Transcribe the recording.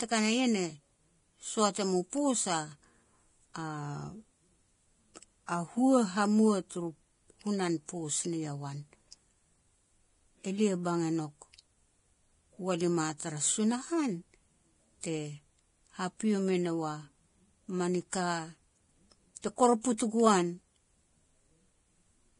teka na ien e soat em u poos, a-a-a hua hamua turu hunan poos ni yowan. Elia bang e nouk, walima tara Sunahan, te hapio me nou a mani ka te koroput goan,